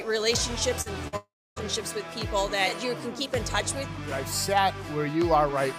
relationships and form relationships with people that you can keep in touch with. I've sat where you are right